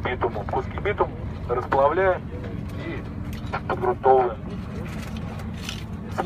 битумом. Куски битум расплавляем и подгрунтовываем.